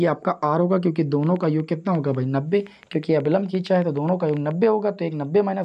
आपका आर होगा क्योंकि दोनों का योग कितना होगा भाई नब्बे क्योंकि अभिलंब खींचा है तो दोनों का योग नब्बे होगा तो एक नब्बे माइनस